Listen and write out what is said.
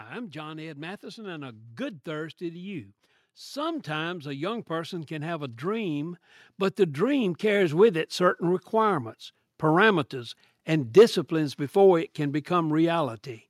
I'm John Ed Mathison, and a good Thursday to you. Sometimes a young person can have a dream, but the dream carries with it certain requirements, parameters, and disciplines before it can become reality.